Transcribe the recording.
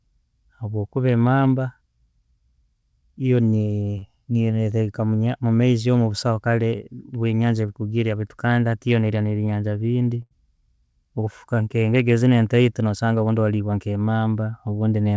habwokuba yo emamba ehereka mumaizi omwo busaho byenyanja kugirya baitu yo ne lya byenyanja bindi, wobufuka nke engege enteito, no sanga obundi zalibwa nke mamba ne